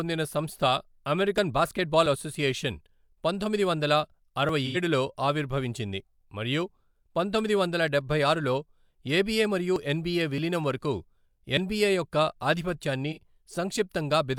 పొందిన సంస్థ, American Basketball Association పంతొమ్మిది వందల అరవైఏడులో ఆవిర్భవించింది మరియు పంతొమ్మిది వందల డబ్బై ఆరులో ఏబీఎ మరియు ఎన్బిఏ విలీనం వరకు ఎన్బీఏ యొక్క ఆధిపత్యాన్ని సంక్షిప్తంగా